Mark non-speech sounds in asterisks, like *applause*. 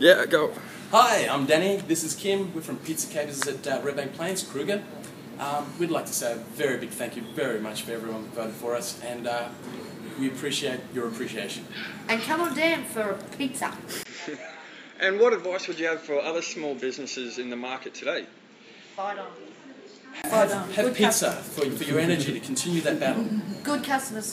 Yeah, go. Hi, I'm Danny. This is Kim. We're from Pizza Capers at uh, Red Bank Plains, Kruger. Um, we'd like to say a very big thank you very much for everyone voting voted for us, and uh, we appreciate your appreciation. And come on down for pizza. *laughs* and what advice would you have for other small businesses in the market today? Fight on. Fight have, on. Have pizza for, for your energy to continue that battle. Good customer